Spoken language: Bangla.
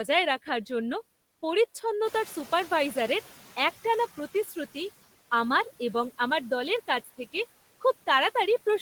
বজায় রাখার জন্য পরিচ্ছন্নতার সুপারভাইজারের একটানা প্রতিশ্রুতি আমার এবং আমার দলের কাছ থেকে খুব তাড়াতাড়িই